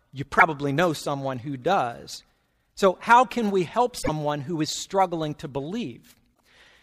you probably know someone who does. So, how can we help someone who is struggling to believe?